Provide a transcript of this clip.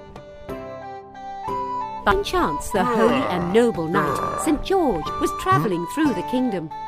By divine chance, the ah. holy and noble knight, ah. St. George, was travelling through the kingdom.